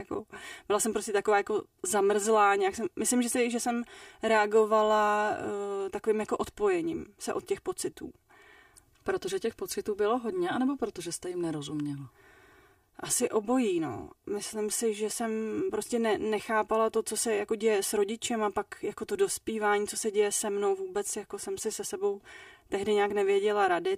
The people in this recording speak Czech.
jako byla jsem prostě taková jako zamrzlá, nějak jsem, myslím, že, si, že jsem reagovala uh, takovým jako odpojením se od těch pocitů Protože těch pocitů bylo hodně, anebo protože jste jim nerozuměla? Asi obojí, no. Myslím si, že jsem prostě ne, nechápala to, co se jako děje s rodičem a pak jako to dospívání, co se děje se mnou vůbec, jako jsem si se sebou tehdy nějak nevěděla rady,